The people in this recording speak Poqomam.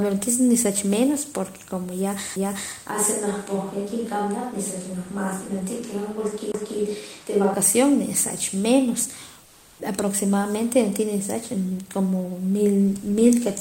ro'ntii si sach menos porke como ya hace naj poh ke han kinkamana naq nisach naq maas y ro'ntii ke han wilkiim de vacacion nisach menos aproximadamente ro'ntii nisach como mil mil quetzal